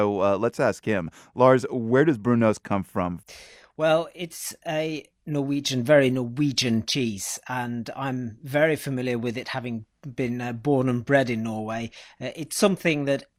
so uh, let's ask him. Lars, where does Brunost come from? Well, it's a Norwegian, very Norwegian cheese, and I'm very familiar with it having been uh, born and bred in Norway, uh, it's something that